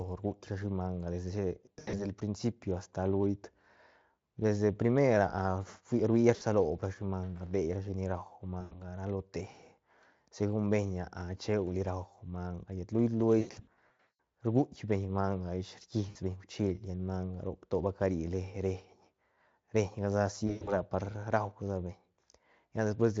rguc rashi manga desde- desde el principio ta luult desde primer rui rsa roob rashi manga rdeirashi ni rau manga ra lo te segun beñ cheuli rau manga llet luit luit rguitk beñ manga ish rquisbeñ uichil lleñ manga roc to ba carine re- reiñ reiñ ga sa sirb par rausabeñ lla despues de